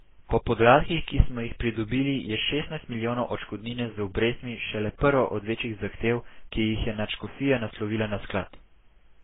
Po podatkih, ki smo jih pridobili, je šestnajst milijonov odškodnine z obrestmi šele prva od večjih zahtev, ki jih je nadškofija naslovila na Sklad.